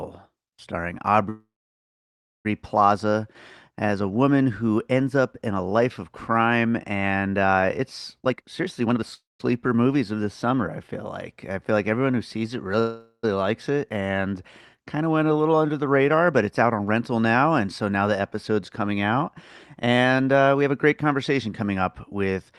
starring Aubrey Plaza as a woman who ends up in a life of crime. And uh, it's like seriously one of the sleeper movies of this summer, I feel like. I feel like everyone who sees it really likes it. And kind of went a little under the radar, but it's out on rental now. And so now the episode's coming out. And uh, we have a great conversation coming up with